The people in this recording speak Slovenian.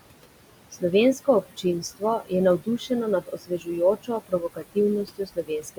Slovensko občinstvo je navdušeno nad osvežujočo provokativnostjo slovenskega